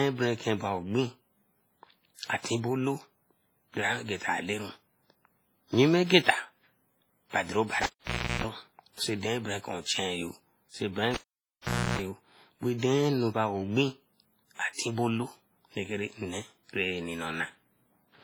rakor derea rakor gbin atinbolo dera ageta aleru. Yime geta but obari ko dein oberekun chan yo, kor wey deen anu gbin a tinboloo kore nne kere nnona.